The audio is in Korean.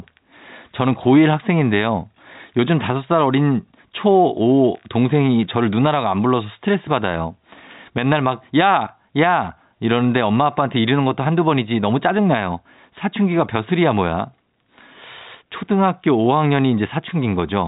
저는 고1 학생인데요. 요즘 5살 어린 초5 동생이 저를 누나라고 안 불러서 스트레스 받아요. 맨날 막, 야! 야! 이러는데 엄마 아빠한테 이르는 것도 한두 번이지 너무 짜증나요. 사춘기가 벼슬이야 뭐야. 초등학교 5학년이 이제 사춘기인 거죠.